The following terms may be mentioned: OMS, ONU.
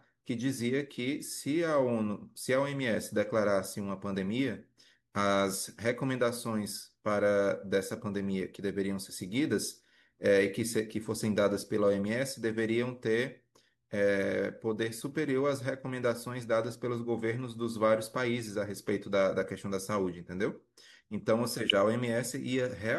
que dizia que se a ONU, se a OMS declarasse uma pandemia, as recomendações para dessa pandemia que deveriam ser seguidas, é, e que, se- que fossem dadas pela OMS deveriam ter é, poder superior às recomendações dadas pelos governos dos vários países a respeito da, da questão da saúde, entendeu? Então, ou seja, a OMS ia